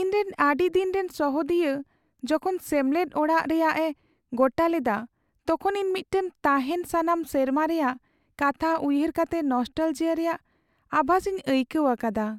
ᱤᱧᱨᱮᱱ ᱟᱹᱰᱤᱫᱤᱱ ᱨᱮᱱ ᱥᱚᱦᱮᱫᱤᱭᱟᱹ ᱡᱚᱠᱷᱚᱱ ᱥᱮᱢᱞᱮᱫ ᱟᱲᱟᱜ ᱨᱮᱭᱟᱜ ᱮ ᱜᱚᱴᱟ ᱞᱮᱫᱟ ᱛᱚᱠᱷᱚᱱ ᱤᱧ ᱢᱤᱫᱛᱮ ᱛᱟᱦᱮᱱ ᱥᱟᱱᱟᱢ ᱥᱮᱨᱢᱟ ᱨᱮᱭᱟᱜ ᱠᱟᱛᱷᱟ ᱩᱭᱦᱟᱹᱨ ᱠᱟᱛᱮ ᱱᱚᱥᱴᱟᱞᱡᱤᱭᱟᱹ ᱨᱮᱭᱟᱜ ᱟᱵᱷᱟᱥ ᱤᱧ ᱟᱹᱭᱠᱟᱹᱣ ᱟᱠᱟᱫᱟ ᱾